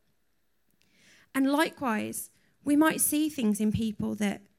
And likewise, we might see things in people that